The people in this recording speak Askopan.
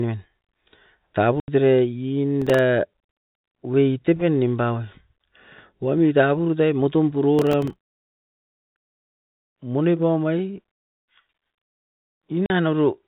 ne, taburut erae inda wei tepen nimpaoun. Wami taburut ai motum porou ram monepam ai inanoro